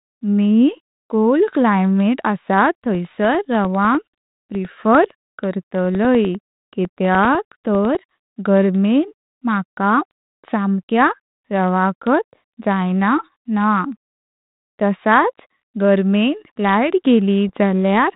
मी cold climate असा थाइसार रावपाक प्रेफर करतालय, कित्याक तार गार्मेन माका सामक्या रवकात जाइना ना तसाच गार्मेन लाईट गेली जाल्यार